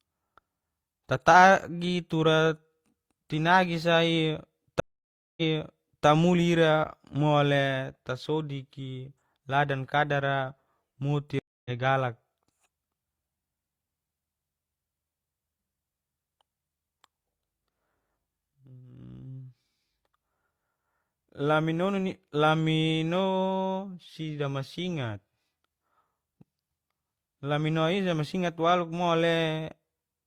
Tatagi tura tinagisai tamuli ira mole tasodiki ladan kadra motira galak. lamino sidamasingat, lamini damasingat waluk mole